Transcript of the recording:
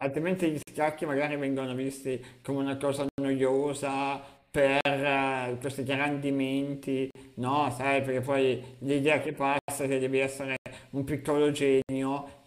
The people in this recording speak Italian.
altrimenti gli scacchi magari vengono visti come una cosa noiosa per eh, questi grandimenti, no? Sai, perché poi l'idea che passa è che devi essere un piccolo genio,